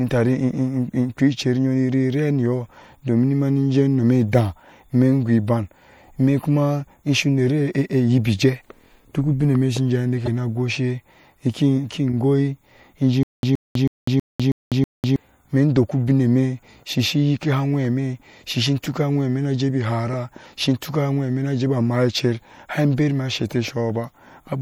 itari kpe cher yɔɔm nirenuyɔɔ domin ni bana jeh unomidɛh ber mɛ gunben mɛ kuma su nayei iyepejah dɔɔko chumi shi jeh amike na goshiyɛh ki gwai ni jen mi dɔɔk ubinmi shi-shi yeke a aŋwɛmi shi shin itukaŋwɛmi na jebe hara gai tuka anwemi asheke esoyɔɔba